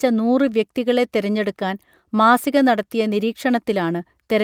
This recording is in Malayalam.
നൂറ് വ്യക്തികളെ തെരഞ്ഞെടുക്കാൻ മാസിക നടത്തിയ നിരീക്ഷണത്തിലാണ്